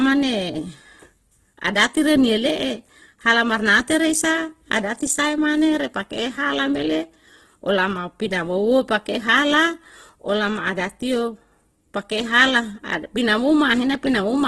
olamane adati re nie le'e hala marnate re sa adati saemane repake eha la mele o lama pinamou wo pake hala o lama adatio pake hala pinamou mane pinamou